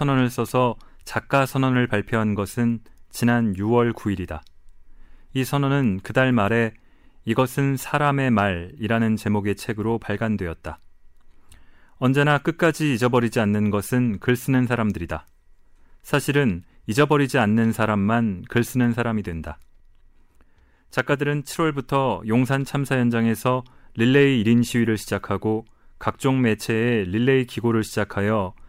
선언을 써서 작가 선언을 발표한 것은 지난 6월 9일이다. 이 선언은 그달 말에 이것은 사람의 말이라는 제목의 책으로 발간되었다. 언제나 끝까지 잊어버리지 않는 것은 글 쓰는 사람들이다. 사실은 잊어버리지 않는 사람만 글 쓰는 사람이 된다. 작가들은 7월부터 용산 참사 현장에서 릴레이 1인 시위를 시작하고 각종 매체에 릴레이 기고를 시작하여